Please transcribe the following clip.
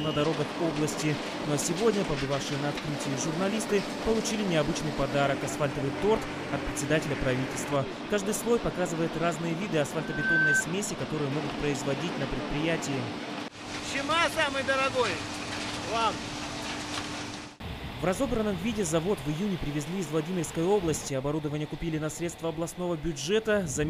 на дорогах области. Но ну а сегодня побывавшие на открытии журналисты получили необычный подарок – асфальтовый торт от председателя правительства. Каждый слой показывает разные виды асфальтобетонной смеси, которые могут производить на предприятии. Чема самый дорогой вам? В разобранном виде завод в июне привезли из Владимирской области. Оборудование купили на средства областного бюджета. За